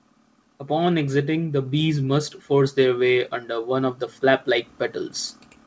Upon exiting, the bees must force their way under one of the flap-like petals.